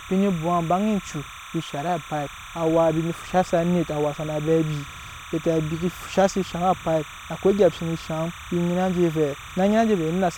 embi nee but aŋmbaŋ oncu mbi neen shari á pipe awa mbi neen fushase anet awa sana be abi bete mbi ke fushasi shaŋ á pipe. akwai embi sene shaŋ á naa nyi enje ne enasara